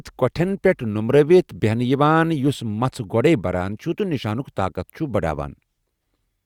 کوٚٹھٮ۪ن پٮ۪ٹھ نوٚمرٲوِت بِہنہٕ یِوان یوٚس مژَھ گۄڈیٚے بران چھُ تہٕ نِشانُک طاقت چھُ بڑاوان۔